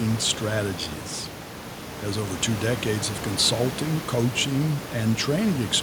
strategies. He has over two decades of consulting, coaching, and training